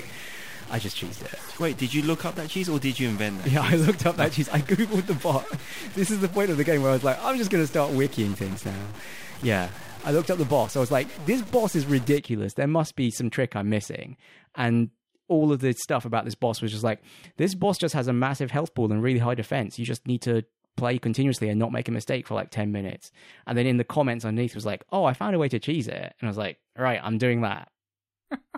I just cheesed it. Wait, did you look up that cheese or did you invent that? Yeah, cheese? I looked up that oh. cheese. I googled the bot. This is the point of the game where I was like, I'm just going to start wikiing things now. Yeah. I looked up the boss. I was like, this boss is ridiculous. There must be some trick I'm missing. And all of the stuff about this boss was just like, this boss just has a massive health pool and really high defense. You just need to play continuously and not make a mistake for like 10 minutes. And then in the comments underneath was like, oh, I found a way to cheese it. And I was like, all right, I'm doing that.